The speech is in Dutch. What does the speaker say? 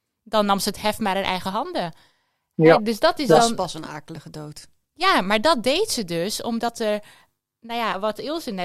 Dan nam ze het hef maar in eigen handen. Ja, dus dat is dat dan... pas een akelige dood. Ja, maar dat deed ze dus omdat er, nou ja, wat Ilse net